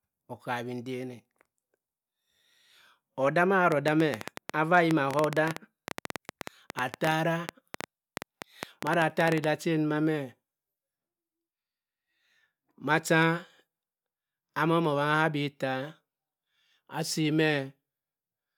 ohawindeneh odah amaro odah meh affa yimah hoh odah atara mara atarech eda chen mmom-eh ma-cha amumoh owangha bi-ita asi meh